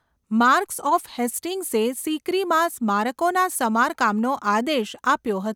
marks of હેસ્ટિંગ્સે સિકરીમાં સ્મારકોના સમારકામનો આદેશ આપ્યો